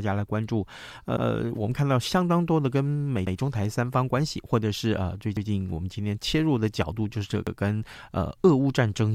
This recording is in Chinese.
家来关注。呃，我们看到相当多的跟美中台三方关系，或者是呃，最近我们今天切入的角度就是。这跟呃俄乌战争